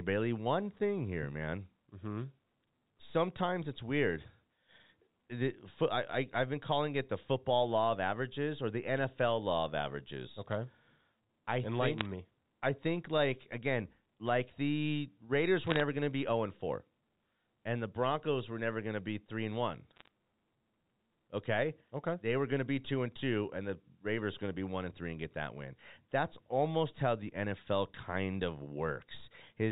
Bailey, one thing here, man. Mm-hmm. Sometimes it's weird. The, I, I, have been calling it the football law of averages or the NFL law of averages. Okay. I Enlighten think, me. I think, like, again, like the Raiders were never going to be 0 and 4, and the Broncos were never going to be 3 and 1. Okay. Okay. They were going to be two and two, and the Raiders going to be one and three and get that win. That's almost how the NFL kind of works.